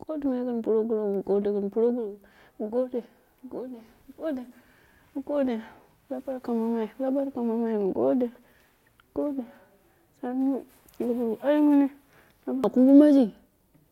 godimai gɨn proguru, mu gode, mu gode, mu gode, mu gode, la barka mamai, la barka mamai, mu gode, mu gode, sannu, proguru aye miini. Au tupmaji